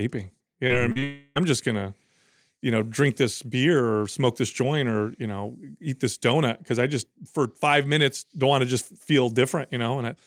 escaping you know what I mm-hmm. mean? I'm just gonna, you know, drink this beer or smoke this joint or you know eat this donut because I just for five minutes don't want to just feel different. You know, and I,